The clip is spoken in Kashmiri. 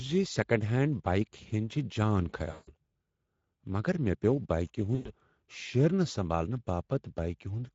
زِ سیٚکنٛڈ ہینٛڈ بائیک ہیٚنۍ چِھ جان خیال مگر مےٚ پیو بایكہِ ہُند شیرنہٕ سمبھالنہٕ باپت بایكہِ ہُند